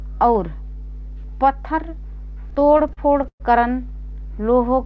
और पत्थर तोडफोड करन, लोहेक